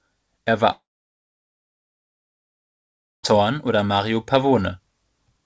Er war Zorn oder Mario Pavone.